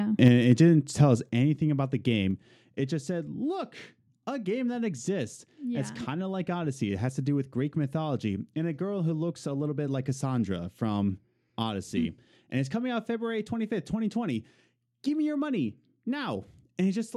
And, it didn't tell us anything about the game. It just said, look, a game that exists. Yeah. It's kind of like Odyssey. It has to do with Greek mythology and a girl who looks a little bit like Kassandra from Odyssey. Mm. And it's coming out February 25th, 2020. Give me your money now. And it's just